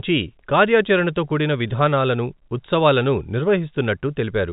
కార్యాచరణతో కూడిన విధానాలను, ఉత్సవాలను నిర్వహిస్తున్నట్టు తెలిపారు.